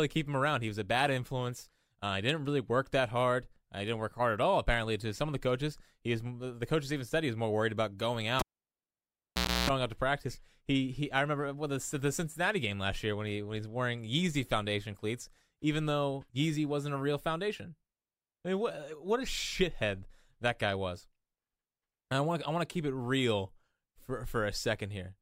keep him around. He was a bad influence. Uh, he didn't really work that hard. Uh, he didn't work hard at all. Apparently, to some of the coaches, he the coaches even said he was more worried about going out showing up to practice. He he. I remember well, the the Cincinnati game last year when he when he's wearing Yeezy Foundation cleats, even though Yeezy wasn't a real foundation. I mean, what what a shithead that guy was. And I want I want to keep it real for for a second here,